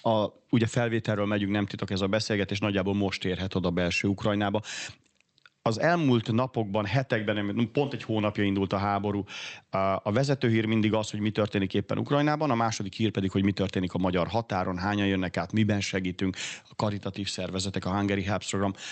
a, ugye felvételről megyünk, nem titok ez a beszélgetés, nagyjából most érhet oda belső Ukrajnába az elmúlt napokban, hetekben, pont egy hónapja indult a háború. A vezetőhír mindig az, hogy mi történik éppen Ukrajnában, a második hír pedig, hogy mi történik a magyar határon, hányan jönnek át, miben segítünk, a karitatív szervezetek, a Hungary Helps Program.